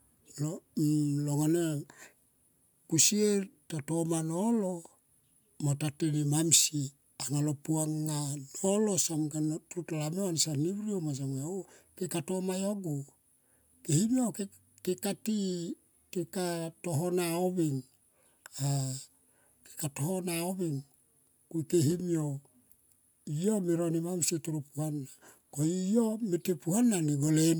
mo ta te ne mam sie anga lo puanga nolo son toro ta lami huan son ni vriou mo son oh kek toma yo go ke ka ti hona oveng ke kati to hona oveng ku ike him yo. Yo me ro nemam sie toro pu ana ko yo me te puana negole